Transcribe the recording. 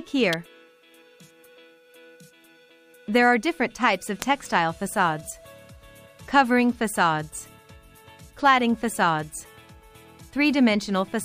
here. There are different types of textile facades. Covering facades. Cladding facades. Three dimensional